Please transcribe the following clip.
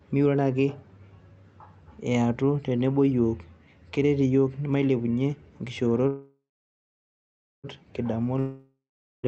miurere ake aetu tenebo ooyiok. keret iyiook mailepunye inkishoorot kidamu